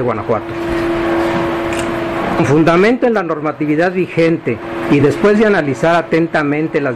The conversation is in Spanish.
Guanajuato. Con fundamento en la normatividad vigente y después de analizar atentamente las